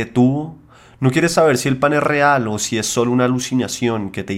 detuvo? No quieres saber si el pan es real o si es solo una alucinación que te